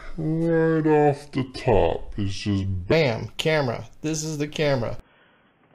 right off the top it's just bam camera this is the camera